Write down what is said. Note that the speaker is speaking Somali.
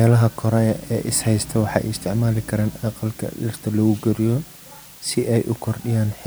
Meelaha koraya ee is haysta waxay isticmaali karaan aqalka dhirta lagu koriyo si ay u kordhiyaan